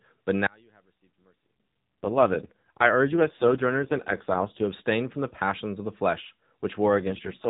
but now you have received mercy. Beloved, I urge you as sojourners and exiles to abstain from the passions of the flesh, which war against your